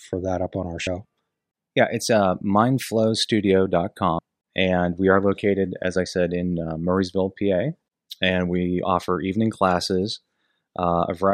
for that up on our show. Yeah, it's uh, mindflowstudio.com. And we are located, as I said, in uh, Murrysville, PA. And we offer evening classes, uh, a variety